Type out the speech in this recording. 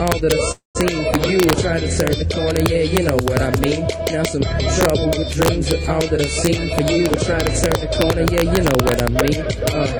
all that I've seen for you. I try to turn the corner, yeah, you know what I mean. Now some trouble with dreams are all that I've seen for you. I try to turn the corner, yeah, you know what I mean. Uh,